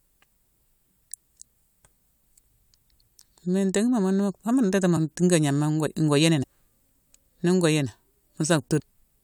Mméintéghima, mune idhi mu thinka gnama ngo yini Ni ngo yini, musa thudemi,